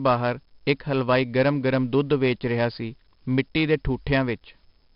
ਬਾਹਰ ਇਕ ਹਲਵਾਈ ਗਰਮ ਗਰਮ ਦੁੱਧ ਵੇਚ ਰਿਹਾ ਸੀ, ਮਿੱਟੀ ਦੇ ਠੁਠਿਆਂ ਵਿਚ.